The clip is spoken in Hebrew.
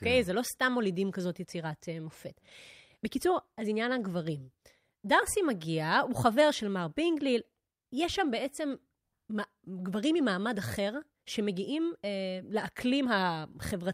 אוקיי? זה לא סתם מולידים כזאת יצירת אה, מופת. בקיצור, אז עניין הגברים. דארסי מגיע, הוא חבר של מר בינגלי, יש שם בעצם גברים ממעמד אחר, שמגיעים אה, לאקלים החברתי